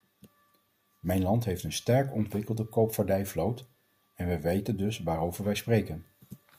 Mijn land heeft een sterk ontwikkelde koopvaardijvloot en wij weten dus waarover wij spreken.